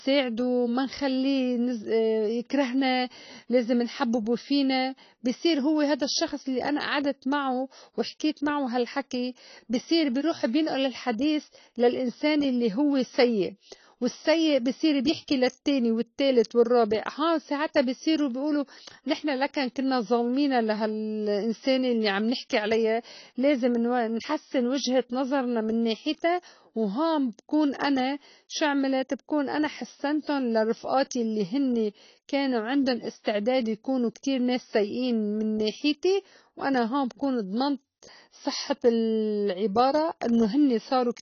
نساعدو ما نخلّي نز يكرهنا لازم نحبِّبو فينا، بصير هوّ هيدا الشّخص الّي أنا أعدت معو وحكيت معو هالحكي بي صير بيروح بينئُل الحديس للإنسان الّي هوّ سيّئ والسيّئ بي صير بيحكي للتّاني والتّالت والرّابع هان ساعتا بصيرو بيئولو نحن لكن كنّا ظالمينا لا هالإنسانة الّي عم نحكي عليّا لازم نو نحسّن وجهة نظرنا من ناحيتا وهان بكون أنا شو عملِت؟ بكون أنا حسّنتُن لرفئاتي يلّي هنّي كانو عندُن استعداد يكونو كتير ناس سيئين من ناحيتي وأنا هون بكون ضَمنْت صحّة ال- العِبارة إنّو هنّي صارو